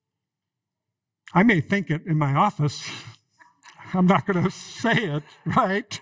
I may think it in my office. I'm not going to say it, right?